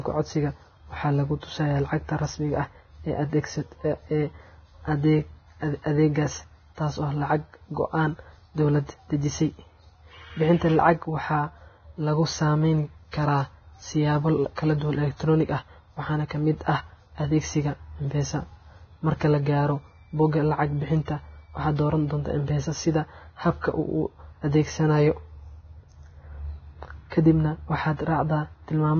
codsiga, waxaa lagu tusayaa lacagta rasmiga ah ee adeeggaas, taas oo ah lacag go'an oo dowladda dejisay. Bixinta lacagta waxaa lagu samayn karaa siyaabo kala duwan oo elektaroonik ah, waxaana ka mid ah adeegsiga M-Pesa. Marka la gaaro bogga lacag bixinta, waxaad dooran kartaa M-Pesa sida habka aad u adeegsaneyso, kadibna waxaad raacdaa tilmaamaha